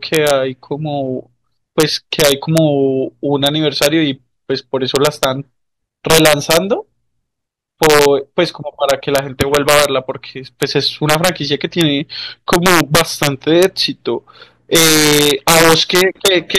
que hay como, pues que hay como un aniversario y pues por eso la están relanzando po- pues como para que la gente vuelva a verla, porque pues es una franquicia que tiene como bastante éxito. Eh, ¿a vos qué, qué,